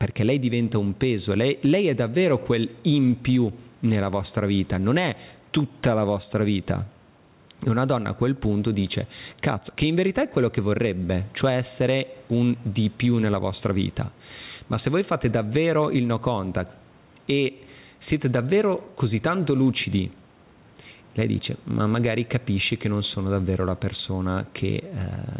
perché lei diventa un peso, lei, lei è davvero quel in più nella vostra vita, non è tutta la vostra vita. E una donna a quel punto dice, cazzo, che in verità è quello che vorrebbe, cioè essere un di più nella vostra vita. Ma se voi fate davvero il no contact e siete davvero così tanto lucidi, lei dice, ma magari capisce che non sono davvero la persona che eh,